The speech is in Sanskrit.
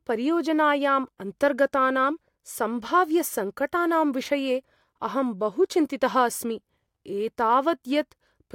परियोजनायाम् अन्तर्गतानां सम्भाव्यसङ्कटानां विषये अहं बहु चिन्तितः अस्मि, एतावत् यत्